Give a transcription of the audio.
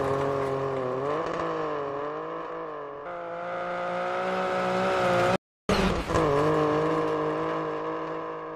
Thank you.